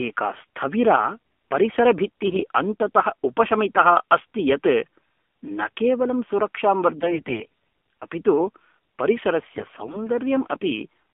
एका स्थविरा परिसरभित्तिः अन्ततः उपशमितः अस्ति यत् न केवलं सुरक्षां वर्धयति अपितु परिसरस्य सौन्दर्यम् अपि